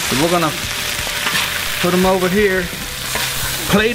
we're gonna Put them over here. Plate